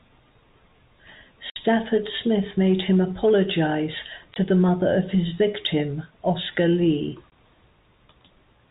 Stafford Smith made him apologize to the mother of his victim, Oscar Lee.